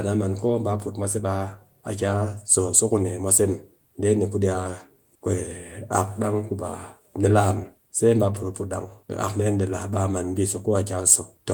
naa man ko a baa a put mwase baa a ba a ki a so a so ku ne mwase muw. Dee ni kudi a ak dang ku baa ni laa muw, sai a baa a put a put dang ak dee ni ɗi laa ɓe a man mbi ku aki a so,